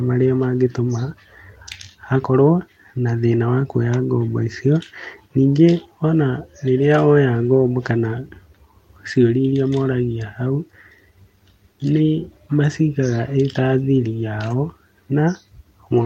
marĩa mangĩtuma akorwo na thĩna wa kũoya ngombo ĩcĩo. Nĩngĩ ona rĩrĩa woya ngomo kana cĩurĩa ĩrĩa moragĩa haũ nĩmacĩgaga ĩta thĩri yao na mũndũ